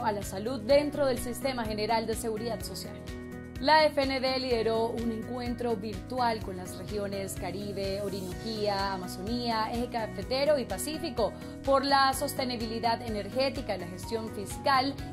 a la salud dentro del Sistema General de Seguridad Social. La FND lideró un encuentro virtual con las regiones Caribe, Orinoquía, Amazonía, Eje Cafetero y Pacífico por la sostenibilidad energética y la gestión fiscal